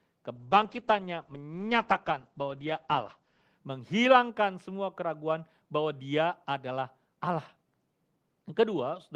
Kebangkitannya menyatakan bahwa dia Allah. Menghilangkan semua keraguan bahwa dia adalah Allah. Yang kedua,